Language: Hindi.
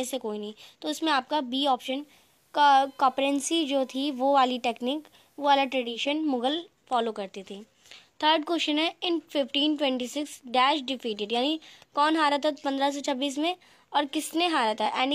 से कोई नहीं तो इसमें आपका बी ऑप्शन का कॉपरेंसी जो थी वो वाली टेक्निक वो वाला ट्रेडिशन मुग़ल फॉलो करते थे थर्ड क्वेश्चन है in fifteen twenty six dash defeated यानी कौन हारा था पंद्रह सौ छब्बीस में और किसने हारा था एंड